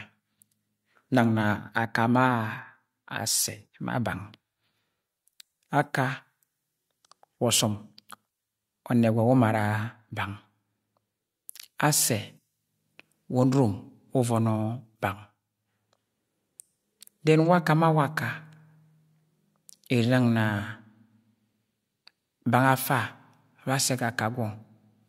nang na Aka ma Asẹ ma bang, Aka wa ọsọm ọnẹgwa wu umara bang, Ase wa onurom wu uvono bang dẹn waka ma waka ere nang na bang afa bẹ assẹ ga aka gwọng,